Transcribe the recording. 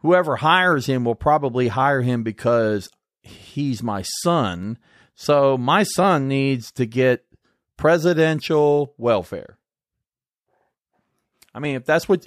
whoever hires him will probably hire him because he's my son. So my son needs to get presidential welfare. I mean, if that's what